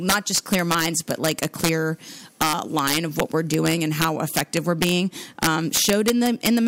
not just clear minds, but like a clear uh, line of what we're doing and how effective we're being um, showed in the in the